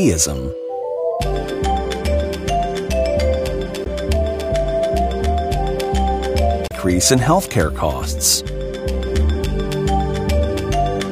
Decrease in healthcare costs.